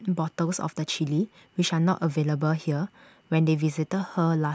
bottles of the Chilli which are not available here when they visited her last